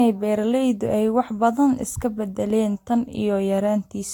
beeralaydu ay wax badan iska beddeleen tan iyo yaraantiisii.